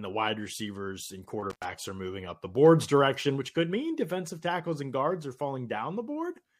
the wide receivers and quarterbacks are moving up the board's direction, which could mean defensive tackles and guards are falling down the board.